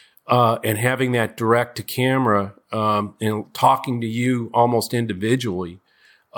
uh, and having that direct to camera um, and talking to you almost individually